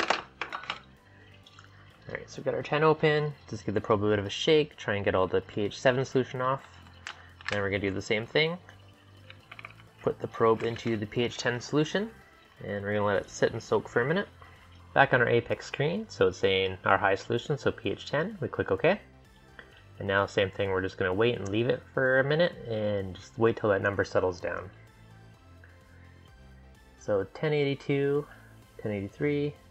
Alright, so we've got our 10 open. Just give the probe a bit of a shake, try and get all the pH 7 solution off. Then we're going to do the same thing. Put the probe into the pH 10 solution, and we're going to let it sit and soak for a minute. Back on our apex screen, so it's saying our high solution, so pH 10. We click OK. And now same thing, we're just going to wait and leave it for a minute, and just wait till that number settles down. So 1082, 1083,